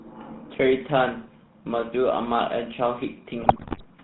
Terry Tan Mahmud Ahmad and Chao HicK Tin